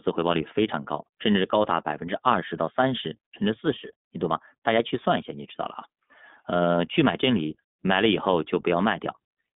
资回报率非常高，甚至高达百分之二十到三十，甚至四十，你懂吗？大家去算一下，你就知道了啊。呃，去买真理，买了以后就不要卖掉。